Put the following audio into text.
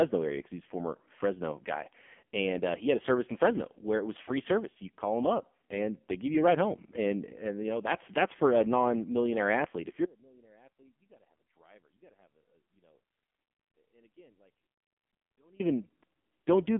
Fresno area because he's a former Fresno guy. And uh, he had a service in Fresno where it was free service. You call him up, and they give you a ride home. And and you know that's that's for a non-millionaire athlete. If you're even don't do